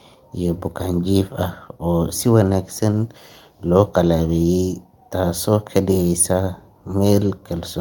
iyo bukaan-jiif ah oo si wanaagsan loo qalabeeyey, taasoo ka dhigaysa meel lagu